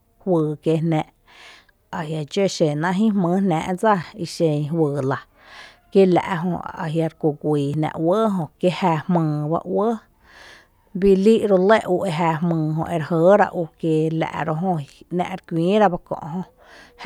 juyy kieejnⱥⱥ’ ajia’ dxǿ xená’a’ jï jmý jö dsa ixen juyy lⱥ kí la’ jö ajiä’ reku guy jnáa’ uɇɇ jö kí la’ jö jmyy bá uɇɇ bii lii’ ro lɇ ere jⱥ jmyy jö ere jɇɇ ra ú, kiela’ ro’ jö ‘ná’ re kuïïra bá kö’ jö